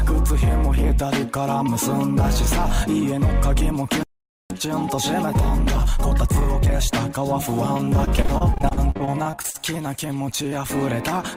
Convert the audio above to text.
靴ひも左から結んだしさ家の鍵もきちんと閉めたんだこたつを消したかは不安だけどなんとなく好きな気持ち溢れた